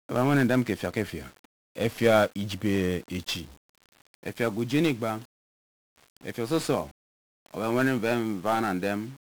Oven we unevem ke efia ke efia, efia igube echi efia gwood jeni igba efia ususo oven we avaina udem